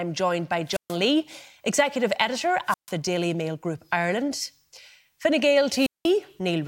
I'm joined by Lee, Executive Editor the Daily Mail Group Ireland, Fine Gael Neale